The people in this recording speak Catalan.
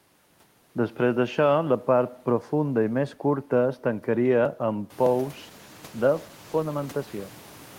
Després d'això, la part profunda i més curta es tancaria amb pous de fonamentació.